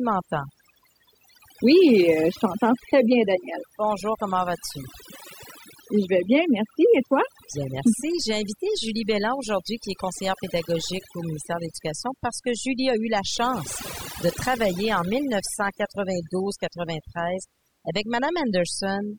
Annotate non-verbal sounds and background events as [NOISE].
m'entends? Oui, euh, je t'entends très bien, Daniel. Bonjour, comment vas-tu? Je vais bien, merci. Et toi? Bien, merci. [LAUGHS] J'ai invité Julie Bellan aujourd'hui, qui est conseillère pédagogique au ministère de l'Éducation, parce que Julie a eu la chance de travailler en 1992-93 avec Mme Anderson